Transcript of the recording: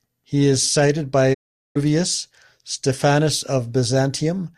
He is cited by Vitruvius, Stephanus of Byzantium